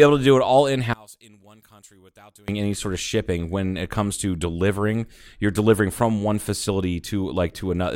able to do it all in house in one country without doing any sort of shipping when it comes to delivering you're delivering from one facility to like to another